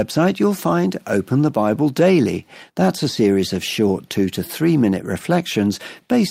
website, you'll find Open the Bible Daily. That's a series of short two to three minute reflections based